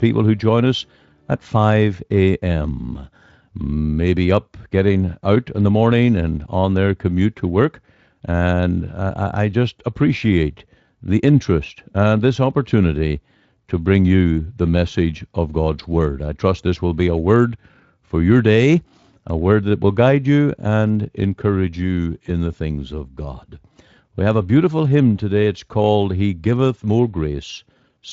people who join us at 5 a.m. Maybe up, getting out in the morning and on their commute to work. And I, I just appreciate the interest and this opportunity to bring you the message of God's Word. I trust this will be a word for your day a word that will guide you and encourage you in the things of God. We have a beautiful hymn today. It's called He Giveth More Grace,